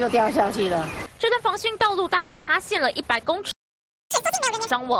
就掉下去了。这段防汛道路大塌陷了一百公尺，所幸没有人员伤亡。